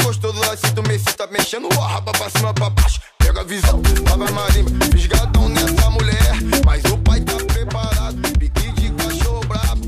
gostoso, assim tu me excita, mexendo o rabo pra cima, pra baixo, pega a visão.